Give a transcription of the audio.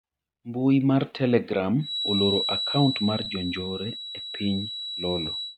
Mbui mar telegram oloro akaunt mar jonjore e piny Lolo